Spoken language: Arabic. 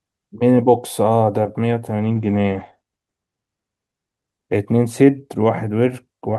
ميني بوكس اه ده بمية وتمانين جنيه اتنين صدر واحد ورك